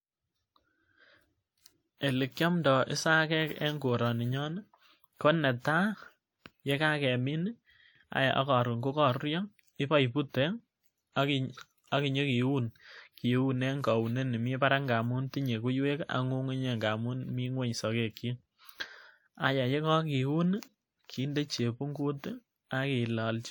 Ele kiomdo isakek en koroni nyon nii ko netai yekakemin nii ayaa ak korun kokokoruryo ibo ibute ak iyo kiun, kiun en kounet nemii barak ngamun tinyee koiwek ak ngungunyek ngamun mii ngueny sokek chik. Ayaa yekokiun nii kinde chepunkut tii ak kilolji